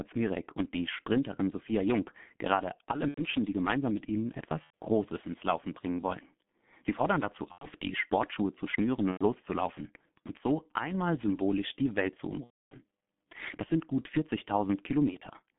Katzmirek und die Sprinterin Sophia Jung gerade alle Menschen, die gemeinsam mit ihnen etwas Großes ins Laufen bringen wollen. Sie fordern dazu auf, die Sportschuhe zu schnüren und loszulaufen und so einmal symbolisch die Welt zu umrunden. Das sind gut 40.000 Kilometer.